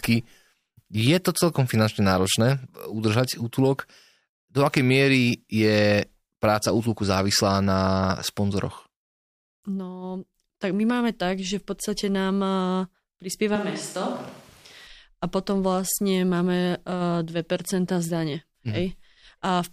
Je to celkom finančne náročné udržať útulok. Do akej miery je práca útulku závislá na sponzoroch? No, tak my máme tak, že v podstate nám eh, prispieva mesto. Áno. A potom vlastne máme 2% eh, zdanie. Mhm. A